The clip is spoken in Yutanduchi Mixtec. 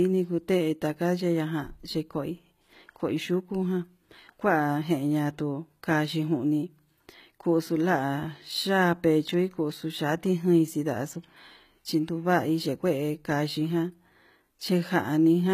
dini ngute naka ye'e yangan ye'e koi ko'o yuku ján kua ngyeña tuu kua, yinjuni kuxula ya'a pechui kuxu yati kuixi laxu chinduva'í tikue kayijan chejanijan